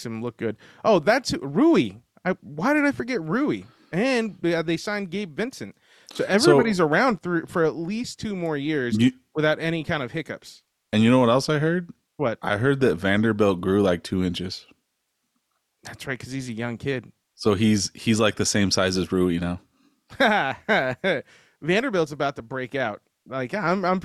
him look good. Oh, that's Rui. I, why did I forget Rui? And they signed Gabe Vincent. So everybody's so, around through for at least two more years you, without any kind of hiccups. And you know what else I heard? What? I heard that Vanderbilt grew like two inches. That's right, because he's a young kid. So he's he's like the same size as Rui now. Vanderbilt's about to break out. Like I'm I'm